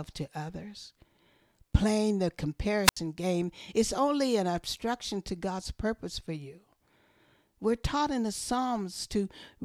to others. Playing the comparison game is only an obstruction to God's purpose for you. We're taught in the Psalms to